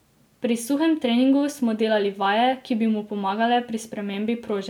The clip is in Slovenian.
Pri suhem treningu smo delali vaje, ki bi mu pomagale pri spremembi